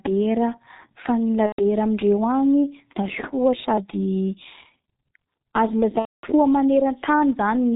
labera.fa ny labera amindreo agny da soa sady azo lazaina soa maneratany zany